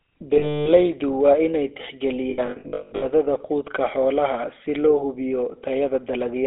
Beeralaydu waa inay tixgeliyaan badbaadada quudka xoolaha si loo hubiyo tayada dalagyada.